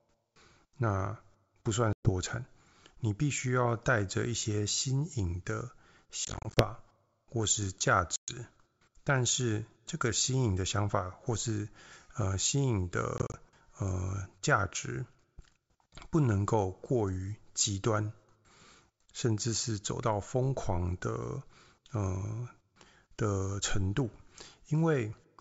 那不算多产。你必须要带着一些新颖的想法或是价值，但是这个新颖的想法或是呃新颖的呃价值，不能够过于极端。甚至是走到疯狂的呃的程度，因为